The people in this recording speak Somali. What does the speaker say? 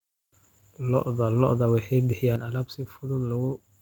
Lo'da lo'da waxay bixiyaan alaab si fudud loogu